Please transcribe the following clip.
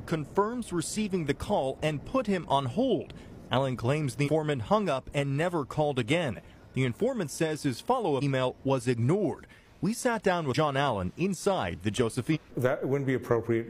confirms receiving the call and put him on hold. Allen claims the informant hung up and never called again. The informant says his follow email was ignored. We sat down John Allen inside the Josephinum. That it wouldn't be appropriate